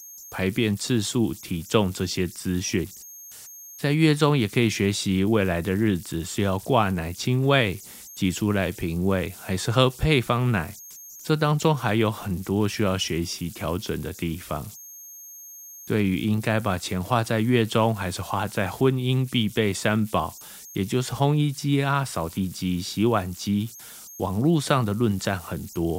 排便次数、体重这些资讯。在月中也可以学习未来的日子是要挂奶清喂、挤出来平喂，还是喝配方奶？这当中还有很多需要学习调整的地方。对于应该把钱花在月中，还是花在婚姻必备三宝，也就是烘衣机啊、扫地机、洗碗机，网络上的论战很多，